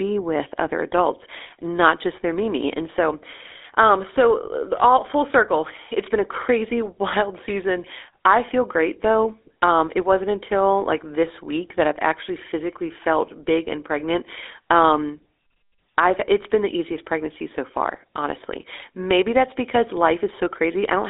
be with other adults, not just their Mimi. And so, um, so all full circle. It's been a crazy, wild season. I feel great though. Um, it wasn't until like this week that I've actually physically felt big and pregnant. Um, I've it's been the easiest pregnancy so far, honestly. Maybe that's because life is so crazy. I don't